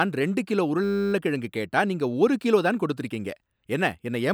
நான் ரெண்டு கிலோ உருளைக்கிழங்கு கேட்டா நீங்க ஒரு கிலோ தான் கொடுத்துருக்கீங்க. என்ன என்னை